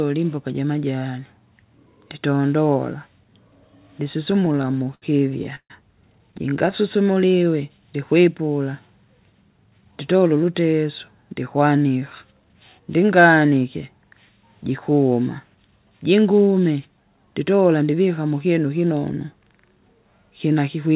imboka jamajani, nditondola, ndisusumula mukivya, jingasusumulewe likwipula. Nditole ulutesu, ndikwanika, ndinganike, jikuma, jingume, nditola ndivika mukinu ikinonu, kina